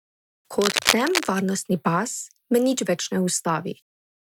Ko odpnem varnostni pas, me nič več ne ustavi.